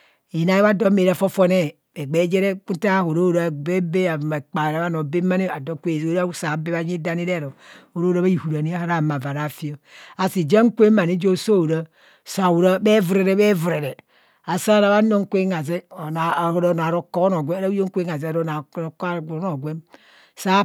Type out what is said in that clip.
inai bho adom araa fofone egbee jere nto rara bhekperee anoo bha bhaamani aado kwe aazao, ora husaa bhe anyi doo bharo oro ra bha ihu ani ara humo avaa ra fi o, asi ja kwen jo soo raa, so ra bhe vurere bhe vurere asara bha nyeng kwen haseng araa onoo arokọ onoo gwe araa hukwem haze araa anro arokọ, saa